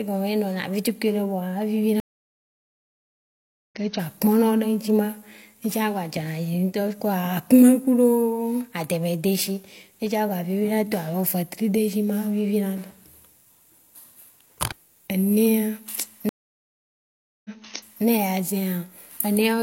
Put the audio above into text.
egɔme be enɔna vi tsukui ɖe kpɔa evivi na. kake tsɔ akpɔno ɖe eŋtsi ma, egba dzɔna dzi nam. Eŋtɔ ku akumɛ kuɖo adɛmɛ deshi etsã gba vivi na tɔ alo fetri deshi, etsã gba vivi ma vivi na ŋtɔ. Enɛa, ne eya zẽa enɛa